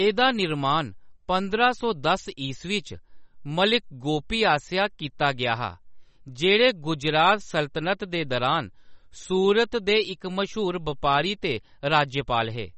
एह्‌‌‌दा निर्माण पंदरां सौ दस ईस्वी च मलिक गोपी आसेआ कीता गेआ हा, जेह्‌‌ड़े गुजरात सल्तनत दे दुरान सूरत दे इक मश्हूर बपारी ते राज्यपाल हे।